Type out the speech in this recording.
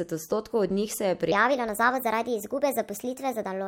odstotkov od njih se je prijavilo na zavod zaradi izgube zaposlitve za